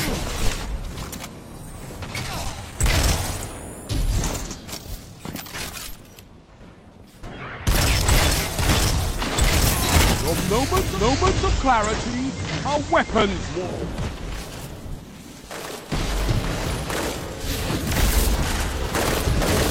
Moments of clarity are weapons, Warlock.